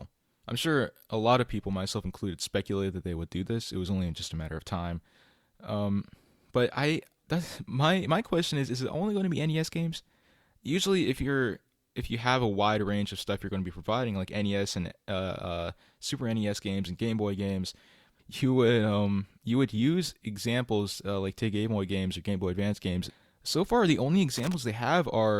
I'm sure a lot of people, myself included, speculated that they would do this. It was only just a matter of time. Um, but I, that's my my question is: Is it only going to be NES games? Usually, if you're if you have a wide range of stuff you're going to be providing, like NES and uh, uh, Super NES games and Game Boy games, you would um, you would use examples uh, like take Game Boy games or Game Boy Advance games. So far, the only examples they have are